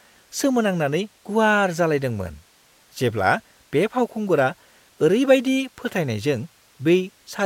सोमोनांनानै गुवार जालायदोंमोन, जेब्ला बे फावखुंगुरा ओरैबायदि फोथायनायजों बै